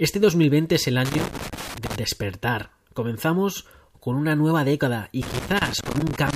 Este 2020 es el año del despertar. Comenzamos con una nueva década y quizás con un cambio